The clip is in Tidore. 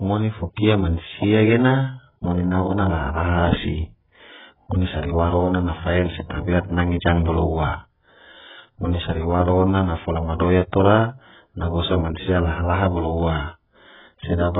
Ngone fo kia mansia gena ngone nao ona laha laha rasi, ngone sari waro ona na fael se tabeat nage jang bolo ua, ngone sari waro ona na fola madoya tora na gosa mansia laha bolo ua, sedaba